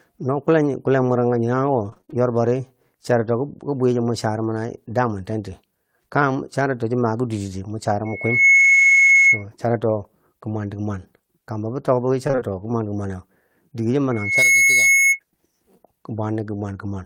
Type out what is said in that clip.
no kullen mweranga kyagego yorbo di charito ki bwi so no mun cha ri mana damwen ti kage charito chi ma ki zutiche mun cha ri mun kwim to charito ki bwan ki bwan kam bo bi tok biki charito ki mwan kibwan ne dike chi managim charito ti chikeu ki mwen di ki mwan di ki mwan